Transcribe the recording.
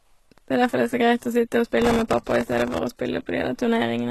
Det er derfor det er så greit å sitte og spille med pappa i stedet for å spille på de der turneringene.